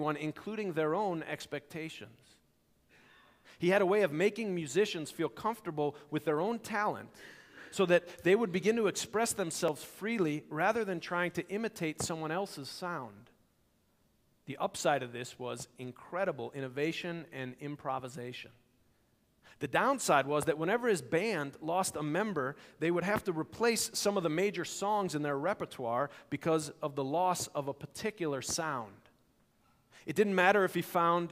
including their own expectations. He had a way of making musicians feel comfortable with their own talent so that they would begin to express themselves freely rather than trying to imitate someone else's sound. The upside of this was incredible innovation and improvisation. The downside was that whenever his band lost a member, they would have to replace some of the major songs in their repertoire because of the loss of a particular sound. It didn't matter if he found